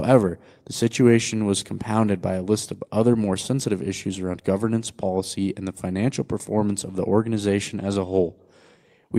However, the situation was compounded by a list of other more sensitive issues around governance, policy, and the financial performance of the organization as a whole. We